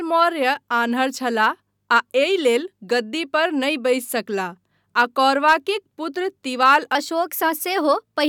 मौर्य आन्हर छलाह आ एहि लेल गद्दी पर नहि बसि सकलाह आ कौरवाकीक पुत्र तिवाल अशोकसँ सेहो